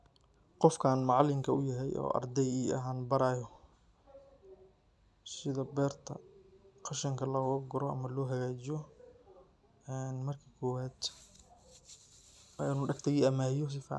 Qoofkan macalinka u yahay ardey anbarayoh setha beerta qashinka logakoroh amah lohakajiyoh, ee maraka kuwat wa inu sufican